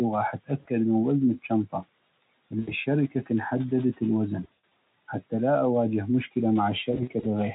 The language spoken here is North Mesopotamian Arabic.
وغاح اتأكد من وزن الجنطه الي شركة كن حددت الوزن حتى لا اواجه مشكلة مع الشركة الي غيحين